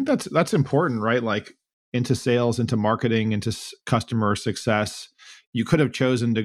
that's that's important right like into sales into marketing into s- customer success you could have chosen to